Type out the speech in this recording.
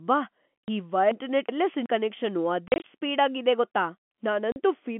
ಈ wireless internet ಕನೆಕ್ಷನ್ನು ಅದೆಷ್ಟ್ ಸ್ಪೀಡಾಗಿದೆ‌ ಗೊತ್ತಾ! ನಾನಂತೂ